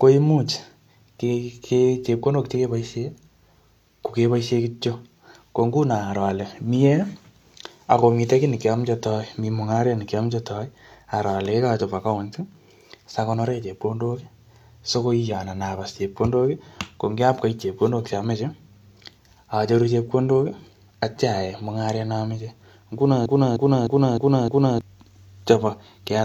koimuch um chepkondok che keboisie, ko keboisie kityo. Ko nguno aro ale miee, akomitei kiy ne kiameche atoi. Mi mung'aret ne kiameche atoi. Aro ale kaikai achop account, sakonore chepkondok, sikoiyo anan abas chepkondok. Ko eng yapkoit chepkondok cheamache, acheru chepkondok, atya aae mung'aret neameche. nguno chebo keyat